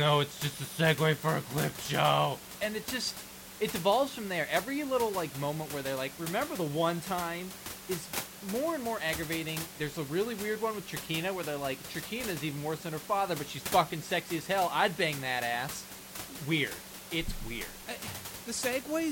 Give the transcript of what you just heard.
no, it's just a segue for a clip show. And it just, it devolves from there. Every little like moment where they're like, remember the one time is more and more aggravating. There's a really weird one with Trakina where they're like, Trakina's even worse than her father, but she's fucking sexy as hell. I'd bang that ass. Weird. It's weird. I, the segues